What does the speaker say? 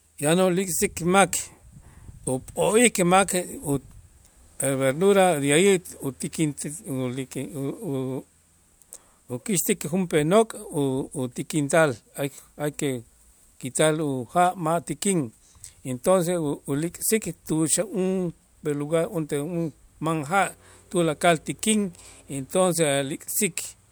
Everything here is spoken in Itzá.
yan ulik'sik mak up'o'ik mak verdura de alli utikin ukäxtik junp'ee nok' u- utikintal hay- hay que quitar uja' ma' tikin, entonces ulik'sik tu'ux un man ja' tulakal tikin, entonces alik'sik